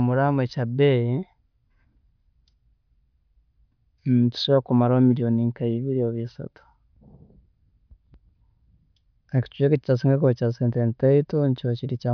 ekya beeyi, nikisobola kumaraho million nkeibiri rundi nkeisatu, kandi ekicweeka ekikusembayo kuba kya sente ntaito nikiba